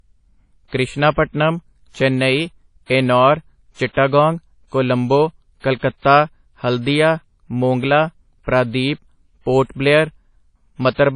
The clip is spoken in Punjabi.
ਕ੍ਰਿਸ਼ਨਾਪਟਨਮ, ਚੇਨਈ, ਏਨੌਰ, ਚਿਟਾਗਾਂਗ, ਕੋਲੰਬੋ, ਕਲਕੱਤਾ ਹਲਦੀਆ, ਮੋਂਗਲਾ, ਪ੍ਰਾਦੀਪ, ਪੋਰਟ ਬਲੇਅਰ, ਮਤਰਬਾਰੀ,